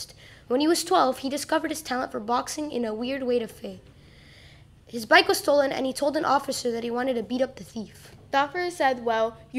When he was 12, he discovered his talent for boxing in a weird way to fit. His bike was stolen, and he told an officer that he wanted to beat up the thief. The officer said, Well, you